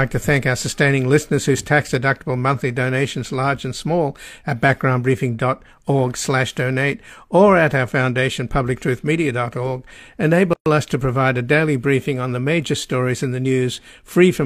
to thank our sustaining listeners whose tax-deductible monthly donations, large and small, at backgroundbriefing.org slash donate or at our foundation, publictruthmedia.org, enable us to provide a daily briefing on the major stories in the news, free from